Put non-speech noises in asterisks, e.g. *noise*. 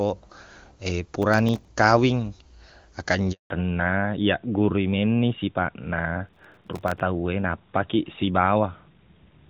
*hesitation* purani kawing akanjarengna iyaq gurui menni sipaqna rupa tau e nappakiq sibawa